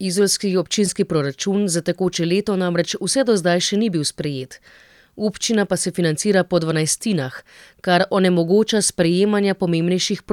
Izolski občinski proračun za tekoče leto namreč vse do zdaj še ni bil sprejet, občina pa se financira po dvanajstinah, kar onemogoča sprejemanja pomembnejših